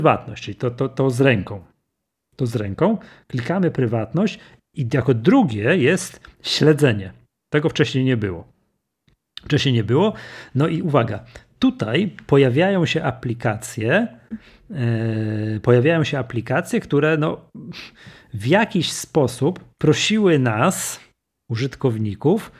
prywatność, czyli to, to, to z ręką to z ręką, klikamy prywatność i jako drugie jest śledzenie. Tego wcześniej nie było. Wcześniej nie było. No i uwaga, tutaj pojawiają się aplikacje, yy, pojawiają się aplikacje, które no, w jakiś sposób prosiły nas, użytkowników,